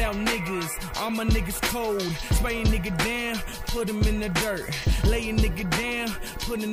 out niggas, all my niggas cold, spray a nigga down, put him in the dirt, lay a nigga down, putting